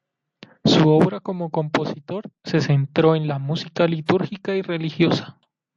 Su obra como compositor se centró en la música litúrgica y religiosa.